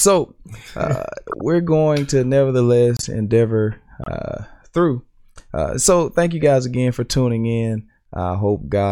So uh, we're going to nevertheless endeavor uh, through. Uh, so thank you guys again for tuning in. I hope God